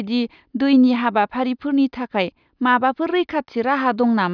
बायदि दैनि हाबाफारिफोरनि थाखाय माबाफोर रैखाथि राहा दं नामा?